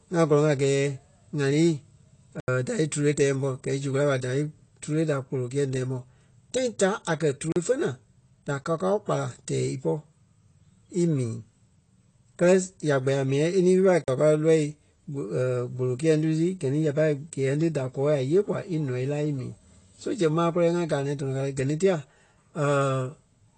ŋá gɔlɔŋ a gɛɛ ŋa lii da lí tule tɛɛ pɔ́ gɛɛ zu kulâi ɓa da lí tule da kpolo kiyɛŋ tɛɛ pɔ́. Tãi ta a kɛ̀ tule fé naa da kakao kpala tɛɛ ípɔ í mii. Kɛlɛ ya kpɛɛ a mîi e ni wɔ̀ a kakao lɔi kpolo kiyɛŋ ti su gɛ ni ya pai kiyɛŋ ti da kɔɔ a í ǹyee gbua í ǹɔ́ í lá í mii. So zɛŋ maa gɔ́rii ŋai ka ŋí tɔnɔ ka ti. Gɛ ni tela